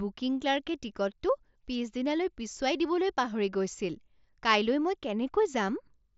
Booking ক্লাৰ্কে টিকটটো পিছদিনালৈ পিছুৱাই দিবলৈ পাহৰি গৈছিল। কাইলৈ মই কেনেকৈ যাম?